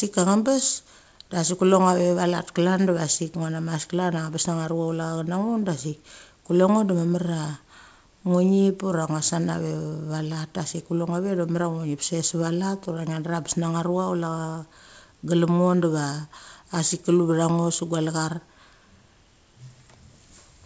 sik ka angbes, da sik kule ngo ve va let klan diva sik ngua namas kalan, angabes na cha rucha chule cha che ngo de sik kule ngo da mamar cha ngunip ura ngia sana ve va let. Da sik kule ngo ve de mamar cha ngungip save sa va let ura ngia dra abes necha rucha schule glem ngo diva asik kelu va ngo se gucha lechar.